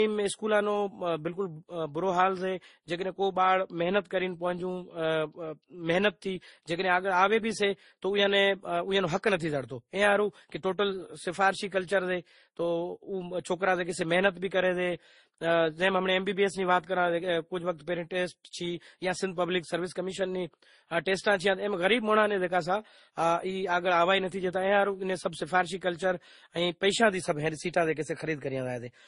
سئے کجھ ناں کجھ تو بچاوتا سیں۔ ای پیسو بچائے امیں اماں را سوکراں ناں تعلیم ڈیاوڑشاں۔ تعلیم آلا تی پسے خبر پڑسے کہ یار واقعے تعلیم ہیک شعور ہوشے ای وجہ تی ہماری وڈیار قوم مہیں ای ہماری کوشش لاگل پڑی شئہ کہ ہمیں اگر لائوں۔